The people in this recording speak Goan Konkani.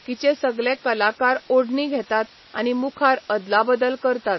बाकीचे सगले कलाकार ओडणी घेतात आनी मुखार अदलाबदल करतात.